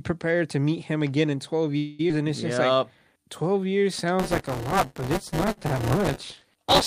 prepared to meet him again in twelve years, and it's just like twelve years sounds like a lot, but it's not that much.